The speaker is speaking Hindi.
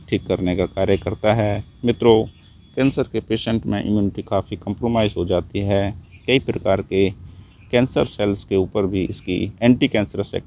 ठीक करने का कार्य करता है मित्रों कैंसर के पेशेंट में इम्यूनिटी काफ़ी कंप्रोमाइज़ हो जाती है कई प्रकार के कैंसर सेल्स के ऊपर भी इसकी एंटी कैंसरस